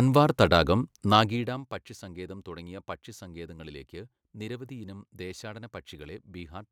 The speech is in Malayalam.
കൻവാർ തടാകം, നാഗി ഡാം പക്ഷിസങ്കേതം തുടങ്ങിയ പക്ഷിസങ്കേതങ്ങളിലേക്ക് നിരവധി ഇനം ദേശാടന പക്ഷികളെ ബീഹാർ